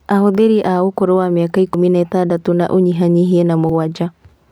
Ahũthĩri a ũkũrũ wa mĩaka ikũmi na ĩtandatũ na ũnyihanyihie na mũgwanja